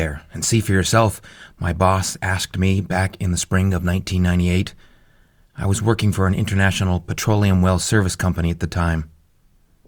there and see for yourself? My boss asked me back in the spring of 1998. I was working for an international petroleum well service company at the time.